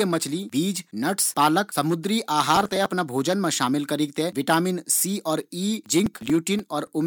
मछली, बीज, नट्स, पालक, समुद्री आहार थें अफणा आहार मा शामिल करीक थें विटामिन सी और इ, जिंक, ल्यूटिन और